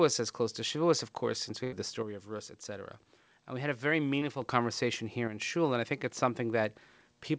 as close to Shavuos, of course, since we have the story of Rus, etc. And we had a very meaningful conversation here in Shul, and I think it's something that people